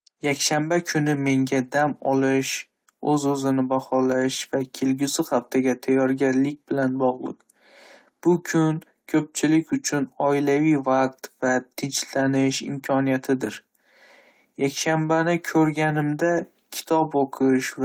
Yakshanba kuni menga dam olish, o'z-o'zini baholash va kelgusi haftaga tayyorgarlik bilan bog'liq. Bu kun ko'pchilik uchun oilaviy vaqt va tinchlanish imkoniyatidir. Yakshanbani ko'rganimda, kitob o'qish